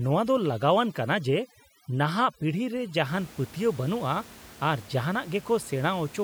ᱱᱚᱶᱟ ᱫᱚ ᱞᱟᱸᱜᱟᱣᱟᱱ ᱠᱟᱱᱟ ᱡᱮ ᱱᱟᱦᱟᱜ ᱯᱤᱲᱦᱤ ᱨᱮ ᱡᱟᱦᱟᱱ ᱯᱟᱹᱛᱭᱟᱹᱣ ᱵᱟᱹᱱᱩᱜᱼᱟ ᱟᱨ ᱡᱟᱦᱟᱱᱟᱜ ᱜᱮᱠᱚ ᱥᱮᱬᱟ ᱟᱪᱚ